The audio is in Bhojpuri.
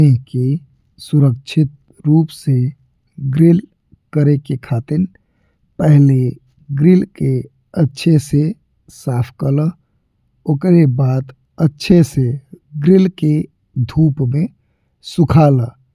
के सुरक्षित रूप से ग्रिल करे के खातिर पहिले ग्रिल के अच्छे से साफ कइला, ओकरा बाद अच्छे से ग्रिल के धूप में सुखाला।